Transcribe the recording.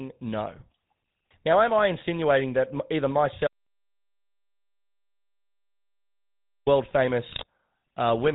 know. Now, am I insinuating that either myself world famous uh, women?